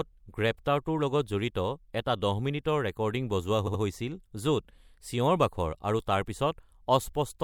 গ্ৰেপ্তাৰটোৰ লগত জড়িত এটা দহ মিনিটৰ ৰেকৰ্ডিং বজোৱা হৈছিল য’ত চিঞৰ-বাখৰ আৰু তাৰ পিছত অস্পষ্ট